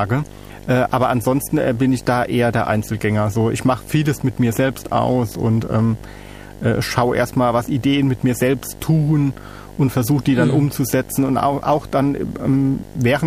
Äh, aber ansonsten äh, bin ich da eher der Einzelgänger. So, ich mache vieles mit mir selbst aus und ähm, äh, schaue erstmal, was Ideen mit mir selbst tun und versuche die dann mhm. umzusetzen und auch, auch dann ähm, während